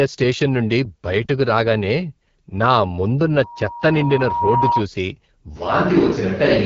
Station నుండి బయటకు రాగానే, నా ముందున్న చెత్త నిండిన రోడ్డు చూసి వాంతి వచ్చినట్టు అయింది.